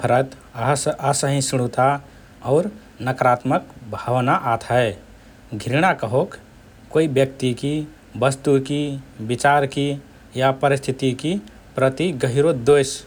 नफरत, असहिष्णुता और नकारात्मक भावना आत हए । घृणा कहोक कोइ व्यक्तिकि, वस्तुकि, विचारकि, या परिस्थितिकि प्रति गहिरो द्वेष